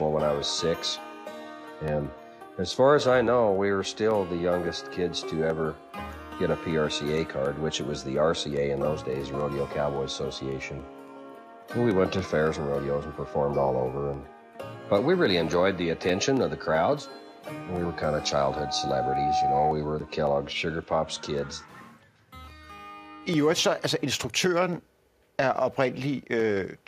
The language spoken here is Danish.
when I was six. And as far as I know, we were still the youngest kids to ever get a PRCA card, which it was the RCA in those days, Rodeo Cowboy Association. And we went to fairs and rodeos and performed all over. And, but we really enjoyed the attention of the crowds. We were kind of childhood celebrities, you know. We were the Kellogg's Sugar Pops kids. I øvrigt så, altså instruktøren er oprindelig øh,